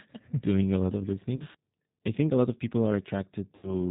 doing a lot of those things. I think a lot of people are attracted to